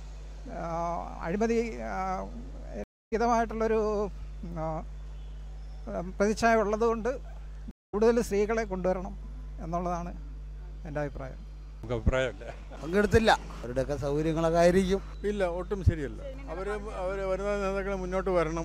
അഴിമതി രഹിതമായിട്ടുള്ളൊരു പ്രതിച്ഛായ ഉള്ളതുകൊണ്ട് കൂടുതൽ സ്ത്രീകളെ കൊണ്ടുവരണം എന്നുള്ളതാണ് എൻ്റെ അഭിപ്രായം നമുക്ക് അഭിപ്രായമല്ല പങ്കെടുത്തില്ല അവരുടെയൊക്കെ സൗകര്യങ്ങളൊക്കെ ആയിരിക്കും ഇല്ല ഒട്ടും ശരിയല്ല അവർ അവർ വരുന്ന നേതാക്കളെ മുന്നോട്ട് വരണം